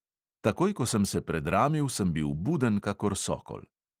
Takoj, ko sem se predramil, sem bil buden kakor sokol.